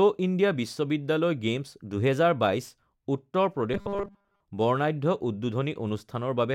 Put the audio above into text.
India বিশ্ববিদ্যালয় games ২০২২ উত্তৰ প্ৰদেশৰ বৰ্ণাঢ্য উদ্বোধনী অনুষ্ঠানৰ বাবে